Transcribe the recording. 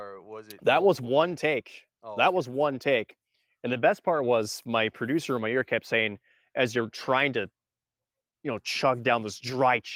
was it that was one take oh. that was one take and the best part was my producer in my ear kept saying as you're trying to you know chug down this dry